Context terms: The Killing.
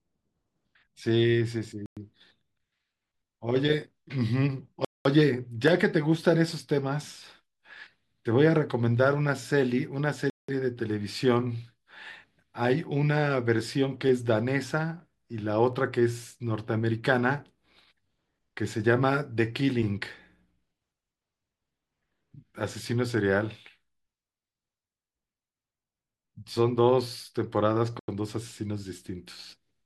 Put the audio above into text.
Sí, sí, sí. Oye, ujú. Oye, ya que te gustan esos temas, te voy a recomendar una serie, una serie de televisión. Hay una versión que es danesa y la otra que es norteamericana, que se llama The Killing, asesino serial. Son dos temporadas con dos asesinos distintos